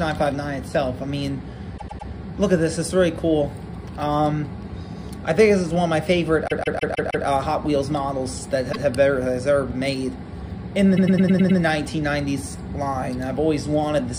959 itself. I mean, look at this. It's really cool. Um, I think this is one of my favorite uh, Hot Wheels models that have ever has ever made in the 1990s line. I've always wanted this